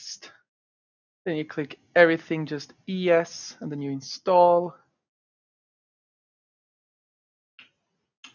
Then you click everything, just yes, and then you install.